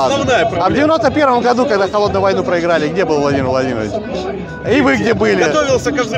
ладно. Проблема. А в 91 году, когда холодную войну проиграли, где был Владимир Владимирович? И вы где были? готовился к